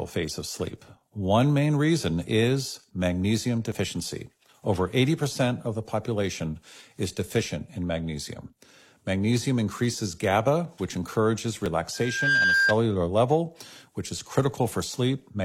phase of sleep? One main reason is magnesium deficiency. Over 80% of the population is deficient in magnesium. Magnesium increases GABA, which encourages relaxation on a cellular level, which is critical for sleep.